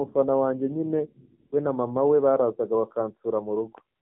umufana wanjye nyine we na mama we barazaga bakansura mu rugo.